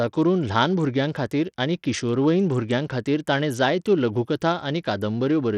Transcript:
करून ल्हान भुरग्यांखातीर आनी किशोरवयीन भुरग्यांखातीर ताणें जायत्यो लघुकथा आनी कादंबऱ्यो